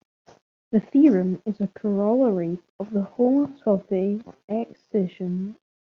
The theorem is a corollary of the homotopy excision